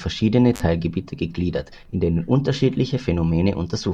verschiedene Teilgebiete gegliedert, in denen unterschiedliche Phänomene untersucht